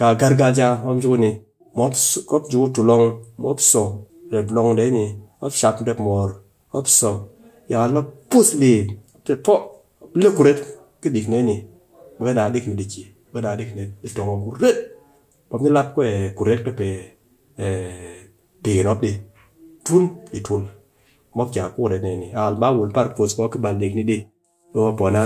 kaa gargajiya mop ji ku ni mop, mop ku ki ku tu long, mop so jep long dee ni mop shap jep mor, mop so, yakal mop pus lii, mop te pok, mop le kuret kɨ ɗik dee, ɓe kɨ naa ɗik ni di ki, ɓe ka naa ɗik ni di tong a kuret. Mop ni lap kuret kɨ pee pikin mop ɗi tun yi tul. Mop ki a kuret dee ni. yakal ba wul par puus ku mop ɓal ɗik ni ɗi